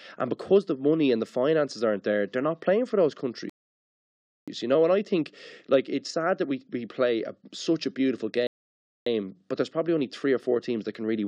And because the money and the finances aren't there, they're not playing for those countries, you know. And I think, like, it's sad that we, we play a, such a beautiful game, but there's probably only three or four teams that can really